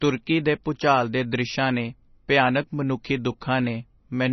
ਤੁਰਕੀ ਦੇ ਭੂਚਾਲ ਦੇ ਦ੍ਰਿਸ਼ਾਂ ਨੇ ਭਿਆਨਕ ਮਨੁੱਖੀ ਦੁੱਖਾਂ ਨੇ ਮੈਨੂੰ